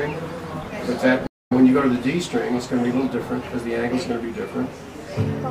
with that. when you go to the D string, it's going to be a little different because the angle is going to be different.